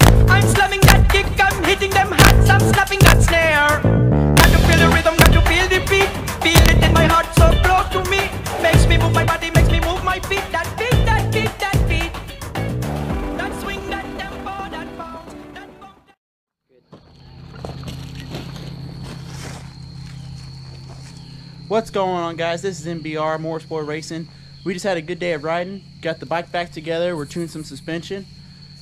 What's going on, guys? This is MBR Motorsport Racing. We just had a good day of riding. Got the bike back together. We're tuning some suspension.